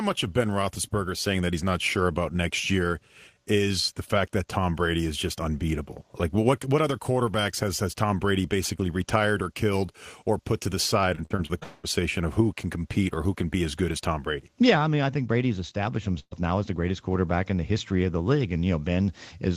much of Ben Roethlisberger saying that he's not sure about next year is the fact that Tom Brady is just unbeatable. Like what what other quarterbacks has has Tom Brady basically retired or killed or put to the side in terms of the conversation of who can compete or who can be as good as Tom Brady? Yeah, I mean, I think Brady's established himself now as the greatest quarterback in the history of the league and you know, Ben is